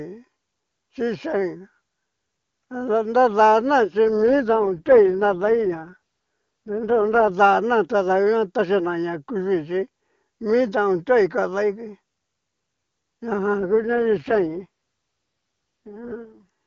yichain, ada nradana chí mi ta otuai nadaiña, nri nadana tada nguan taxina ña kuchí chí mi ta okuai kadai ñajan ngu ña ixain aja.